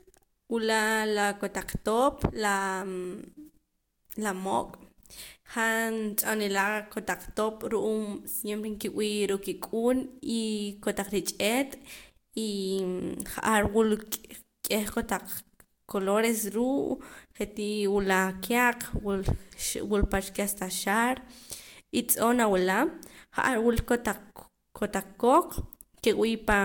Wula la kotaq top lam la mook' han tz'oo' nila' kotaq top ru'uum siempre ki'wii' ruu' kik'uun y kotaq rich'eet y ja'ar wula k'eh kotaq colores ruu' je'tii wula kiaq wul pach ke hasta xaar y tz'oo' nawulam ja'ar wula kotaq kotaq kok ki'wii' pan